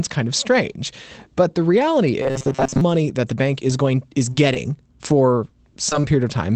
kind of strange. But the reality is that that's money that the bank is going is getting for some period of time,